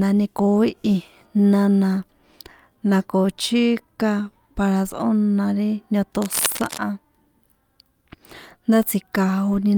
koi ijna na na ko chíka para tsꞌóna ri ñotosán anda tsjikaoni